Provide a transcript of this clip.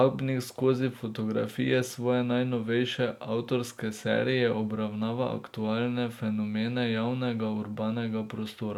Babnik skozi fotografije svoje najnovejše avtorske serije obravnava aktualne fenomene javnega urbanega prostora.